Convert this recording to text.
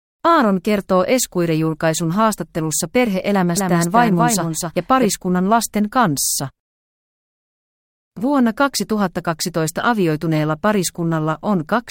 Aaron kertoo Esquire-julkaisun haastattelussa perheelämästään vaimonsa ja pariskunnan lasten kanssa. Vuonna 2012 avioituneella pariskunnalla on kaksi